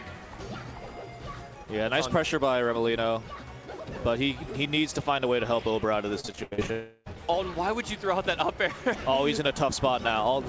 Yeah, nice pressure by Remolino, but he, he needs to find a way to help Ober out of this situation. Altan, why would you throw out that up air? oh, he's in a tough spot now. Altan's